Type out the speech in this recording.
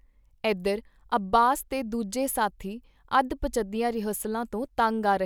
ਏਧਰ ਅੱਬਾਸ ਤੇ ਦੂਜੇ ਸਾਥੀ ਅੱਧ-ਪਚੱਧੀਆਂ ਰਿਹਰਸਲਾਂ ਤੋਂ ਤੰਗ ਆ